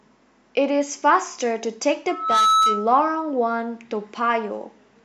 it is faster to take the bus to Lorong One Toa Payoh